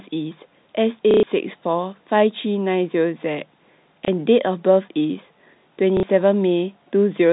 IS S eight six four five three nine Zero Z and Date of birth IS twenty seventeen May two Zero